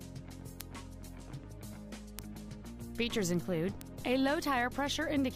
Features include a low-tire pressure